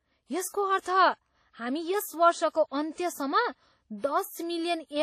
यसको अर्थ हामी यस वर्षको अन्त्यसम्म दस मिलियन